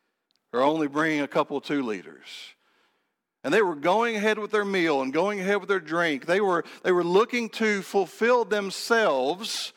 or only bring a couple two liters. And they were going ahead with their meal and going ahead with their drink. They were, they were looking to fulfill themselves